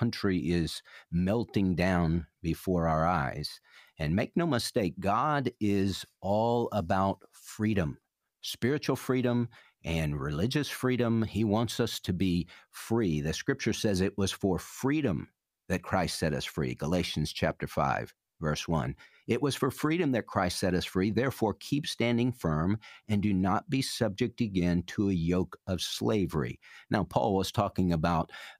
country is melting down before our eyes. And make no mistake, God is all about freedom, spiritual freedom and religious freedom. He wants us to be free. The scripture says it was for freedom that Christ set us free. Galatians chapter 5, Verse 1 It was for freedom that Christ set us free. Therefore, keep standing firm and do not be subject again to a yoke of slavery. Now, Paul was talking about